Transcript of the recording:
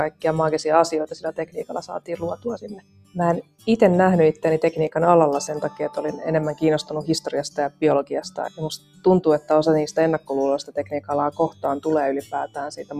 kaikkia maagisia asioita sillä tekniikalla saatiin luotua sinne. Mä en itse nähnyt itteni tekniikan alalla sen takia, että olin enemmän kiinnostunut historiasta ja biologiasta. Ja musta tuntuu, että osa niistä ennakkoluuloista tekniikalaa kohtaan tulee ylipäätään siitä